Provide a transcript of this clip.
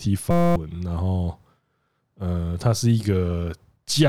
T 发文，然后呃，他是一个